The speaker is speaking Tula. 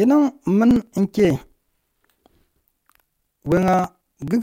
yinu min ke wenga